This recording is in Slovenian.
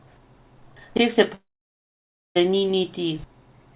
Teh se izkoreniniti.